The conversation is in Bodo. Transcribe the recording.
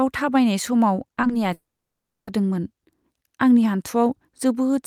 थाबायनाय समाव आंनि थाबथादोंमोन। आंनि हानथुआव जोबोद